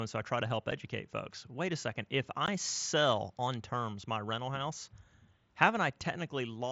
And so I try to help educate folks. Wait a second. If I sell on terms my rental house, haven't I technically lost